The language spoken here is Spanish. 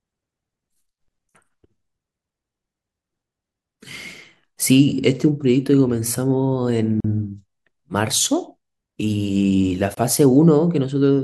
Sí, este es un proyecto que comenzamos en marzo y la fase uno que nosotros